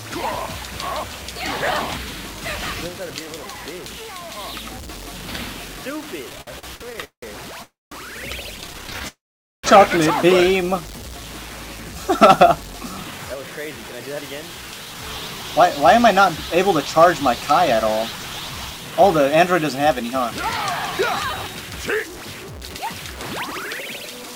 Learned how to be a little bitch. Stupid, I swear. Chocolate beam. that was crazy. Can I do that again? Why, why am I not able to charge my Kai at all? Oh, the Android doesn't have any, huh?